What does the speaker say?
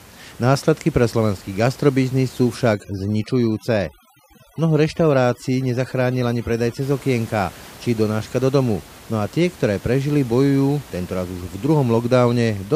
Následky pre slovenský gastrobiznis sú však zničujúce. Mnoho reštaurácií nezachránil ani predaj cez okienka či donáška do domu, no a tie, ktoré prežili, bojujú, tentoraz už v druhom lockdowne,